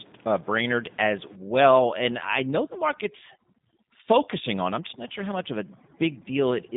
Uh, Brainard as well, and I know the market's focusing on. I'm just not sure how much of a big deal it